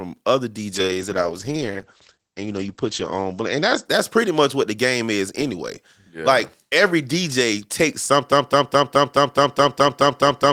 from other DJs that I was hearing, and you know, you put your own. But and that's that's pretty much what the game is anyway. Yeah. Like every DJ takes something